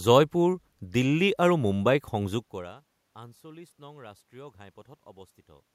জয়পুৰ দিল্লী আৰু মুম্বাইক সংযোগ কৰা ৪৮ নং ৰাষ্ট্ৰীয় ঘাইপথত অৱস্থিত।